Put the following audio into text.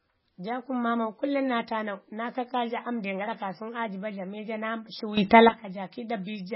Jaa kunu maamau kullum naa taanau, naa kaka jo an den gara kaasun aa jiba dlame ja tluwi talaka ja kiiɗa bii